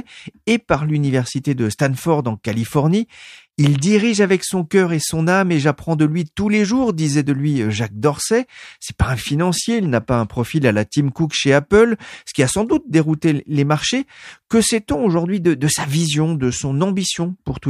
et par l'université de Stanford en Californie. Il dirige avec son cœur et son âme et j'apprends de lui tous les jours, disait de lui euh, Jacques Dorset. C'est pas un financier, il n'a pas un profil à la Tim Cook chez Apple, ce qui a sans doute dérouté les marchés. Que sait-on aujourd'hui de sa vision, de son ambition pour